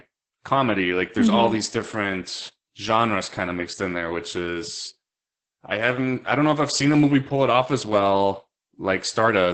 comedy. Like there's mm-hmm. all these different genres kind of mixed in there, which is I haven't I don't know if I've seen a movie pull it off as well like Stardust